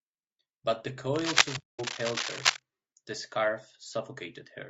But the coils of rope held her; the scarf suffocated her.